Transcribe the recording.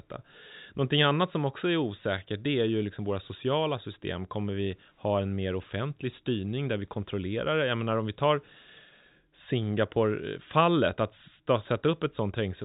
detta. Någonting annat som också är osäkert, det är ju liksom våra sociala system. Kommer vi ha en mer offentlig styrning där vi kontrollerar det? Jag menar om vi tar Singapore-fallet, att sätta upp ett sånt